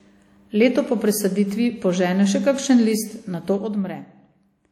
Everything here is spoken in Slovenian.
Leto po presaditvi požene še kakšen list, nato odmre.